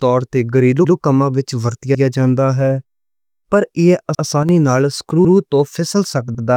طَور تے گریلو کما وِچ ورتیا جاندا ہے۔ پر ایہہ آسانی نال سکرو توں فِسل سکدا